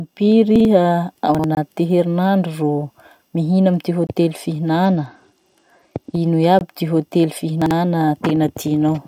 Impiry iha ao anaty ty herinandro ro mihina amy ty hotely fihinana? Ino iaby ty hotely fihinana tena tianao?